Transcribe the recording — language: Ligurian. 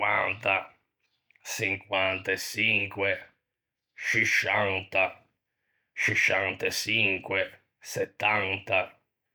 çinquanta, çinquanteçinque, sciuscianta, sciuscianteçinque, settanta,